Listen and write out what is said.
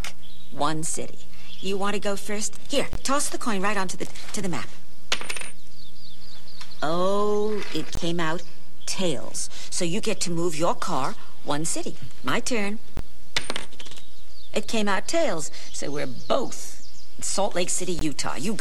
one city. You want to go first? Here, toss the coin right onto the to the map. Oh, it came out tails. So you get to move your car one city. My turn. It came out tails, so we're both in Salt Lake City, Utah. You go.